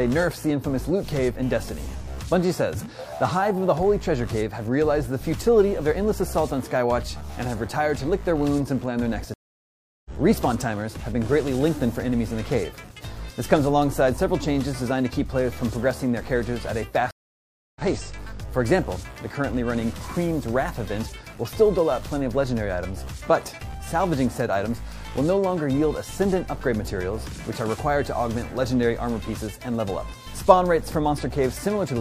nerfs the infamous loot cave in Destiny. Bungie says, The Hive of the Holy Treasure Cave have realized the futility of their endless assault on Skywatch and have retired to lick their wounds and plan their next Respawn timers have been greatly lengthened for enemies in the cave. This comes alongside several changes designed to keep players from progressing their characters at a faster pace. For example, the currently running Queen's Wrath event will still dole out plenty of legendary items, but salvaging said items will no longer yield Ascendant upgrade materials, which are required to augment legendary armor pieces and level up. Spawn rates for monster caves similar to the